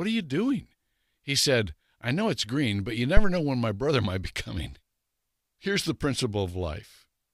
are you doing? He said, I know it's green, but you never know when my brother might be coming. Here's the principle of life